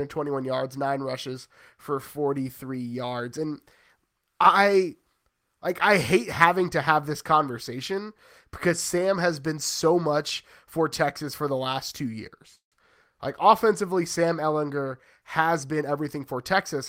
321 yards, nine rushes for 43 yards. And I like I hate having to have this conversation because Sam has been so much for Texas for the last 2 years. Like offensively Sam Ehlinger has been everything for Texas